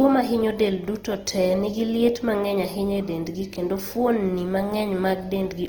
tuo mahinyo del duto tee nigi liet mang'eny ahinya e dendgi kendo fuonni mang'eny mag dendgi